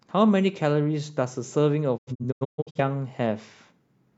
how many calories does a serving of Ngoh Hiang Have